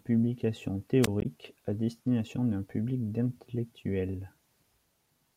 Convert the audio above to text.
publication théorique à destination d'un public d'intellectuels.